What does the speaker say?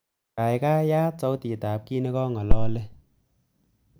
Gaigai, yaat sautitab kiit negingololen